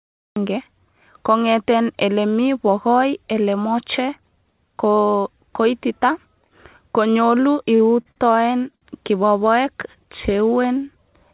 agenge kongeten ele mii bokoi ele moche kooitita, konyolu iutoen kibobok che uen